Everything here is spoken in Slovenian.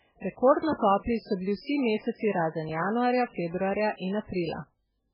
Rekordno topli so bili vsi meseci razen januarja, februarja in aprila.